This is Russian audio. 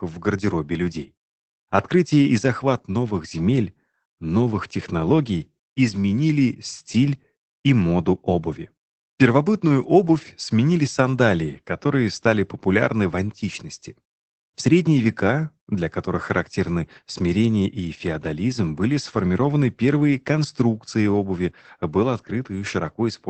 в гардеробе людей. Открытие и захват новых земель, новых технологий изменили стиль и моду обуви. Первобытную обувь сменили сандалии, которые стали популярны в античности. В средние века, для которых характерны смирение и феодализм, были сформированы первые конструкции обуви, был открыт и широко